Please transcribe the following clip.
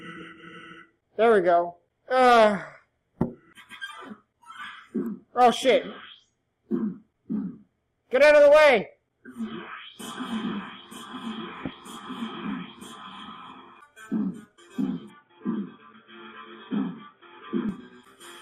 There we go. Uh... Oh, shit. Get out of the way!